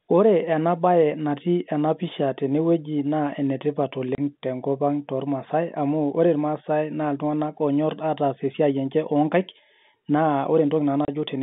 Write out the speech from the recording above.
ore enabaye natii enapisha teneweji naa ebaye etipat oleng too ilmaasai amu ore imaasai naa iltunganak onyor ataas esiai enye oo ingaik, naa ore entoki najo nanu